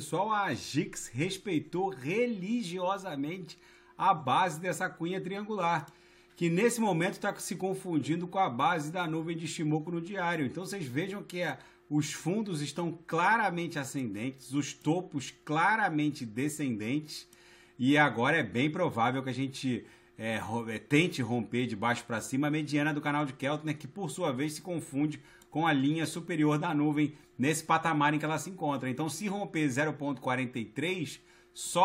Pessoal, a Gix respeitou religiosamente a base dessa cunha triangular, que nesse momento está se confundindo com a base da nuvem de Shimoku no diário. Então vocês vejam que é, os fundos estão claramente ascendentes, os topos claramente descendentes, e agora é bem provável que a gente é, é, tente romper de baixo para cima a mediana do canal de Keltner, né, que por sua vez se confunde com a linha superior da nuvem nesse patamar em que ela se encontra. Então, se romper 0,43, só